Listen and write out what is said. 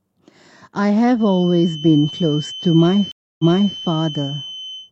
I have always been close to my father